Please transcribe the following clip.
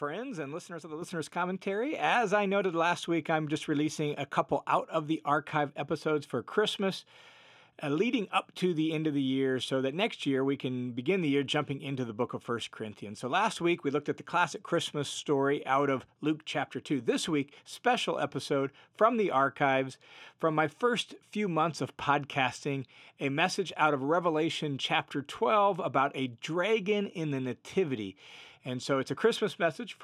friends and listeners of the Listener's Commentary. As I noted last week, I'm just releasing a couple out of the archive episodes for Christmas. Uh, leading up to the end of the year so that next year we can begin the year jumping into the book of First Corinthians. So last week we looked at the classic Christmas story out of Luke chapter 2. This week, special episode from the archives from my first few months of podcasting, a message out of Revelation chapter 12 about a dragon in the Nativity. And so it's a Christmas message